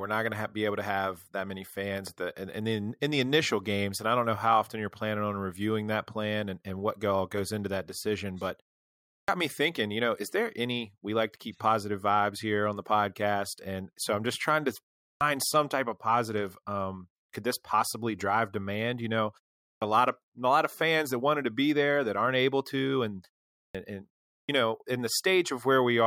we're not going to be able to have that many fans the, in, in, the, in the initial games. And I don't know how often you're planning on reviewing that plan and, and what go, goes into that decision, but – got me thinking, you know, is there any, we like to keep positive vibes here on the podcast. And so I'm just trying to find some type of positive. Um, could this possibly drive demand? You know, we a lot of, a lot of fans that wanted to be there that aren't able to. And, and, and, you know, in the stage of where we